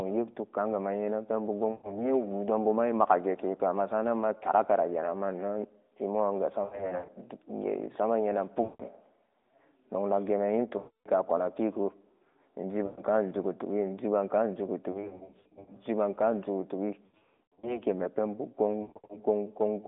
in yektugkaga ma nyenan penbu gongong wudonbuma imagageke akamasanan ma karakara geranma. Inno emoranga sama yenan du sama nyenan pugani noggageme intugka pikup injibanka inzugutugi in jibanka inzugutugi in-injibanka in zugutugi innyegeme penbu gong gong gong